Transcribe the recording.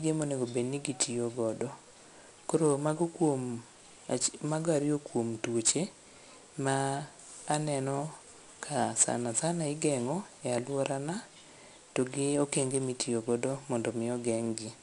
mowinjo bed ni gitiyo godo. Koro mago kuom ach mago ariyo kuom tuoche ma aneno ka sanasana igeng'o e aluorana to gi okenge ma itiyo godo mondo mi ogeng' gi.